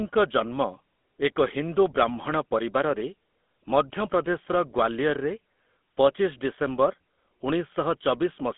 ଜନ୍ମ ଏକ ହିନ୍ଦୁ ବ୍ରାହ୍ମଣ ପରିବାରରେ ମଧ୍ୟପ୍ରଦେଶର ଗ୍ୱାଲିୟରରେ, ପଚିଶ ଡିସେମ୍ବର, ଉଣେଇଶ ଶହ ଚବିଶ